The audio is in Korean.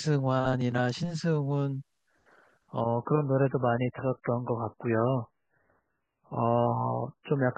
이승환이나 신승훈, 어, 그런 노래도 많이 들었던 것 같고요. 어, 좀 약간